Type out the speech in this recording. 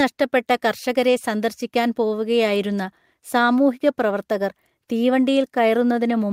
നഷ്ടപ്പെട്ട കർഷകരെ സന്ദർശിക്കാൻ പോവുകയായിരുന്ന സാമൂഹികപ്രവർത്തകർ തീവണ്ടിയിൽ കയറുന്നതിനു